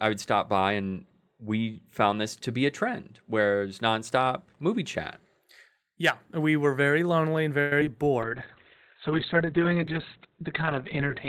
I would stop by and we found this to be a trend where it's nonstop movie chat. Yeah, we were very lonely and very bored. So we started doing it just to kind of entertain